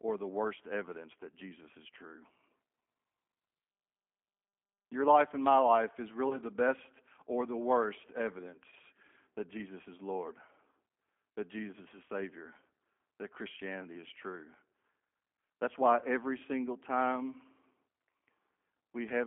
or the worst evidence that Jesus is true. Your life and my life is really the best or the worst evidence that Jesus is Lord, that Jesus is Savior, that Christianity is true. That's why every single time we have